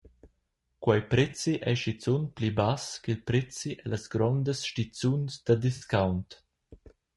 Quei prezi ei schizun pli bass ch’il prezi ellas grondas stizuns da discount.